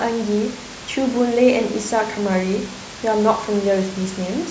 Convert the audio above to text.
Anngee Chew Boon Lay and Isa Kamari you are not familiar with these names